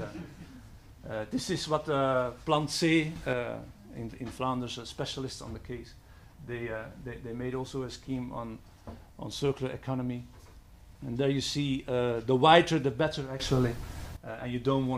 uh, Eh, this is what eh, Plan C eh, in, in Flanders, a specialist on the case, they, they, they, made also a scheme on, on circular economy. And there you see the whiter the better actually. and you don't want